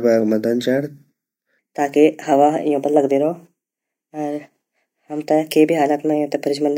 बैग मा धन चैन्ड ताकि हवा युपर लगदी रो अर हमते के भी हालत मा युते फ्रिज मा